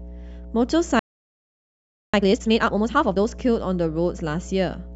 motorcyclists made up almost half of those killed on the roads last year